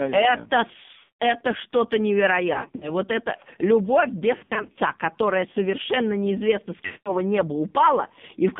Это это что-то невероятное. Вот это любовь без конца, которая совершенно неизвестно с какого неба упала и в